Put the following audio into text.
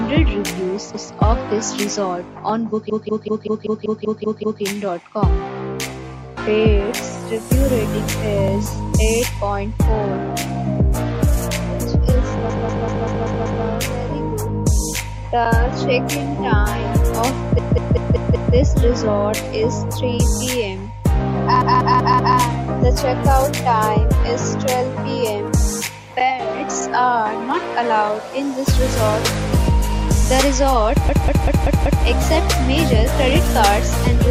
100 reviews of this resort on booking.com. Its review rating is 8.4. check-in time of this resort is 3 pm and the checkout time is 12 pm. Pets are not allowed in this resort. The resort accepts major credit cards and